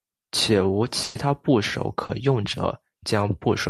且无其他部首可用者将部首